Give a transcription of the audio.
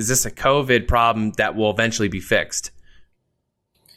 is this a COVID problem that will eventually be fixed?